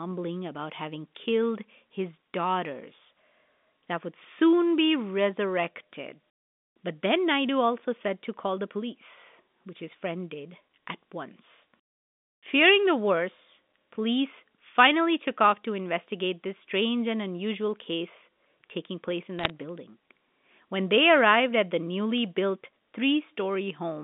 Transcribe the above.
mumbling about having killed his daughters that would soon be resurrected. But then Naidu also said to call the police, which his friend did at once. Fearing the worst, police finally took off to investigate this strange and unusual case taking place in that building when they arrived at the newly built three story home